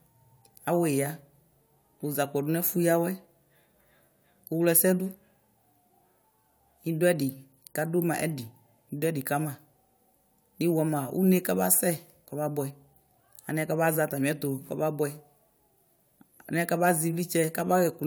Awɛ eya wɔzɔ kpɔdʋ nʋ ɛfʋ yawɛ ʋwlɛsɛdʋ idʋ ɛdi kadʋ ma ɛdi, idʋ ɛdi kama iwama une ka basɛ kɔbabʋɛ anɛ kɔbazɛ atamiɛtʋ kɔbabʋɛ nɛ kabazɛ ivlitsɛ kabaxa ɛkʋ